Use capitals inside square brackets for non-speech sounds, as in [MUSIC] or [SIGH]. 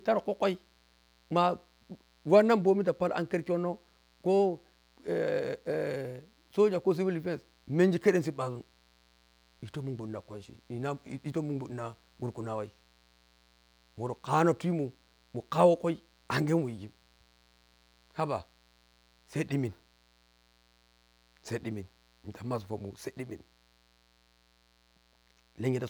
taro kokkoi ma wannan mbomi ta poɗi ankher-kyonno ko [HESITATION] soja ko civil defence mengi keden siɓɓazun ɗhiton minguddi na wurkunawai woro kanou timu, mu kawokhui ange whe muyigin haba sai ɗinin sai dinin muta waz pomun sai dinin lemya ta